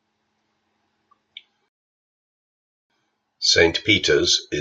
Saint Peter's